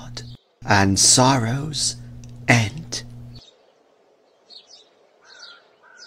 and sorrows end.